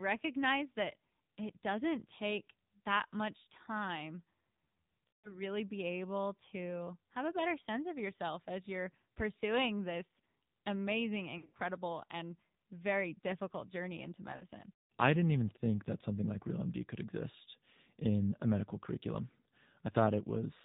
recognize that it doesn't take that much time really be able to have a better sense of yourself as you're pursuing this amazing, incredible and very difficult journey into medicine. I didn't even think that something like RealMD could exist in a medical curriculum. I thought it was